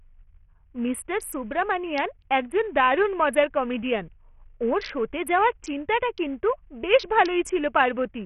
Mister Subramanian একজন দারুণ মজার কমেডিয়ান। ওঁর শোতে যাওয়ার চিন্তাটা কিন্তু বেশ ভালোই ছিল পার্বতী।